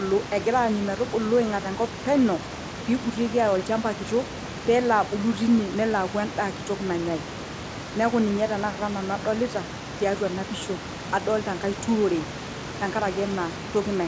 egira aanyu metubulu aing'at enkop peno pigutieki aya olchamba kitok pelo abulu tine nelo aaku endaa kitok nanyae neku ninye tenakata nanu adolita tiatua ena pisha adolta enkae turore tenkaraki ena toki